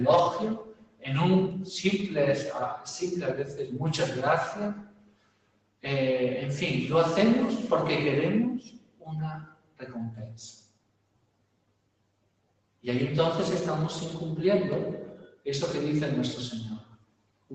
elogio, en un simple, simple a veces muchas gracias. Eh, en fin, lo hacemos porque queremos una recompensa. Y ahí entonces estamos incumpliendo eso que dice nuestro Señor.